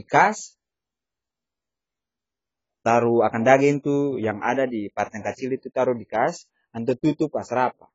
kas taru akang daging tu yang ada di parteng kacil itu taru di kas, antua tutu kas rapa